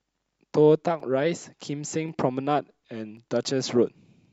Toh Tuck Rise Kim Seng Promenade and Duchess Road